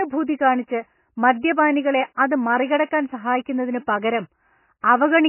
കാണിച്ച് മദ്യപാനികളെ അത് മറികടക്കാൻ സഹായിക്കുന്നതിനുപകരം